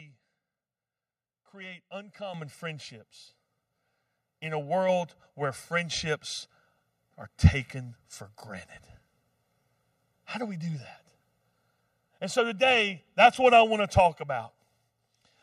create uncommon friendships in a world where friendships are taken for granted. How do we do that? And so today, that's what I want to talk about